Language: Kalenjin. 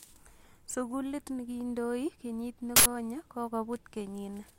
Sugulit nikindoe kenyit nigonye kokoput kenyini